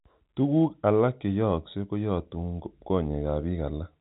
Tuguk alak che yooksei koyotu konyek ap piik alak.